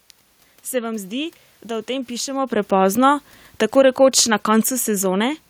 Se vam zdi, da o tem pišemo prepozno, tako rekoč na koncu sezone?